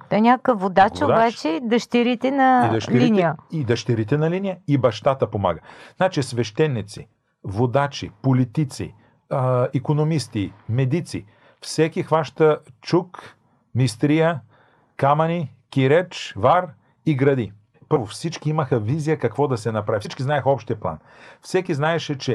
Той е някакъв водач, водач, обаче дъщерите на и дъщерите, линия. И дъщерите на линия, и бащата помага. Значи свещеници, водачи, политици, а, економисти, медици, всеки хваща чук, мистрия, камъни, киреч, вар и гради. Първо, всички имаха визия какво да се направи. Всички знаеха общия план. Всеки знаеше, че